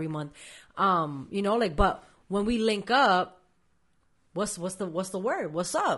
month. Um, you know, like but when we link up, what's what's the what's the word? What's up?